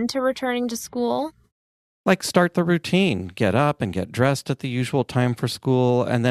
returning to school. Like, start the routine, get up and get dressed at the usual time for school, and